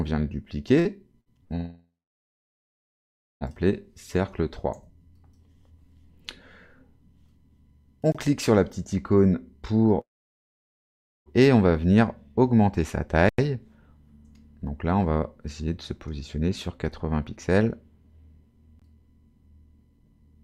vient le dupliquer, on l'appeler cercle 3. On clique sur la petite icône pour et on va venir augmenter sa taille. Donc là, on va essayer de se positionner sur 80 pixels.